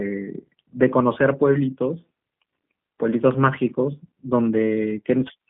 eh, de conocer pueblitos, pueblitos mágicos, donde que